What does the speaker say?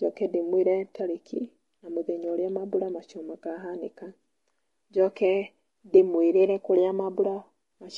njoke ndĩmwĩre tarĩki, na mũthenya ũrĩa maambura mau makahanĩka, njoke ndĩmwĩrĩre kũrĩa maambura macio